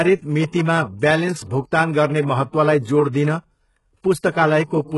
मितिमा ब्यालेन्स भुक्तान गर्ने महत्त्वलाई जोड दिन पुस्तकालयको